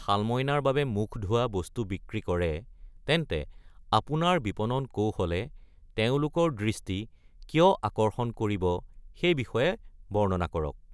শালমইনাৰ বাবে মুখ ধোৱা বস্তু বিক্ৰী কৰে, তেন্তে আপোনাৰ বিপণন কৌশলে তেওঁলোকৰ দৃষ্টি কিয় আকৰ্ষণ কৰিব সেই বিষয়ে বৰ্ণনা কৰক।